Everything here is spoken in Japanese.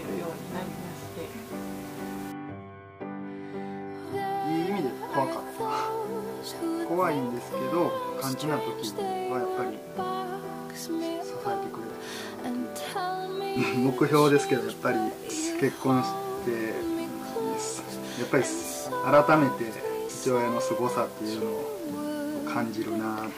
るようになりましていい意味で怖かった。怖いんですけど肝心な時はやっぱり支えてくれて目標ですけどやっぱり結婚してやっぱり改めて父親の凄さっていうのを感じるなって